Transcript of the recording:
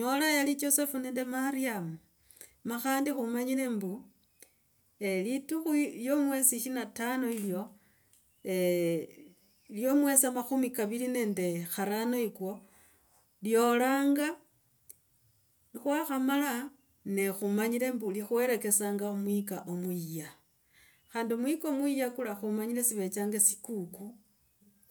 khonyola yali chosefu nende Mariamu. Ma khandi khumanyire mbu, litukhu iyo omwesi ishirini na tano yilyo eeh iyo omwesi amakumi kaviri nende kharano yokwo, diyolanga, khwakhamala ne khumanyire mbu likherekesanga omwika omuyha. Kandi mwika muya kula khumanyile kuvetsanga siku kuu,